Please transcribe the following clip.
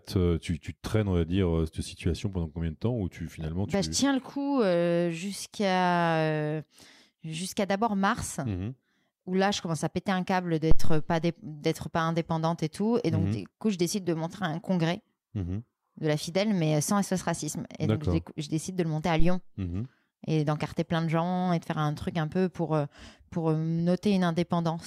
euh, tu, traînes, on va dire, euh, cette situation pendant combien de temps ou tu finalement bah, je tiens le coup euh, jusqu'à jusqu'à d'abord mars. Mhm. où là je commence à péter un câble d'être pas d'être pas indépendante et tout et donc mhm. du coup je décide de montrer un congrès mhm. de la fidèle mais sans SOS racisme et donc je, décide de le monter à Lyon et d'encarter plein de gens et de faire un truc un peu pour, euh, pour euh, noter une indépendance.